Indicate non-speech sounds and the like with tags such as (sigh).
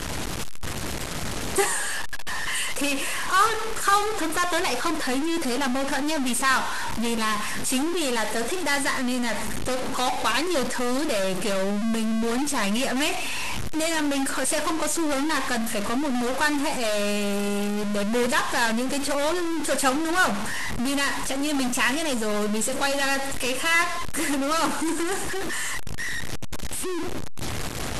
thì ơ không thực ra tớ lại không thấy như thế là mâu thuẫn nhá vì sao vì là chính vì là tớ thích đa dạng nên là tớ có quá nhiều thứ để kiểu mình muốn trải nghiệm ấy nên là mình kh- sẽ không có xu hướng là cần phải có một mối quan hệ để bù đắp vào những cái chỗ chỗ trống đúng không vì là chẳng như mình chán cái này rồi mình sẽ quay ra cái khác (laughs) đúng không